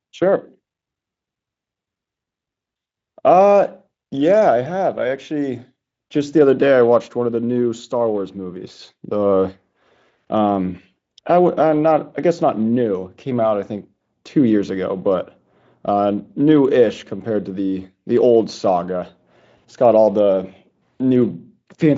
Sure. Uh, yeah, I have. I actually just the other day I watched one of the new Star Wars movies. The um, I w I'm not. I guess not new. It came out I think two years ago, but uh, new-ish compared to the the old saga. It's got all the new